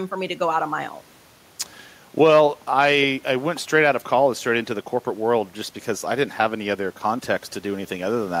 for me to go out on my own. Well, I I went straight out of college straight into the corporate world just because I didn't have any other context to do anything other than that,